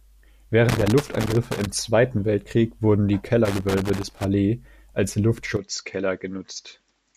Während der Luftangriffe im Zweiten Weltkrieg wurden die Kellergewölbe des Palais als Luftschutzkeller genutzt.